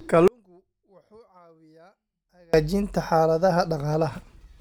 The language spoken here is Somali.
Kalluunku hagaajinta xaaladaha dhaqaalaha.